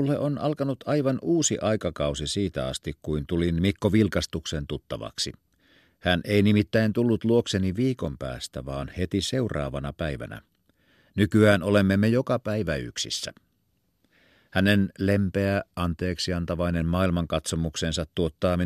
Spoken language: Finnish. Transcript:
on alkanut aivan uusi aikakausi siitä asti, kuin tulin Mikko Vilkastuksen tuttavaksi. Hän ei nimittäin tullut luokseni viikon päästä, vaan heti seuraavana päivänä. Nykyään olemme me joka päivä yksissä. Hänen lempeä, anteeksiantavainen maailmankatsomuksensa tuottaa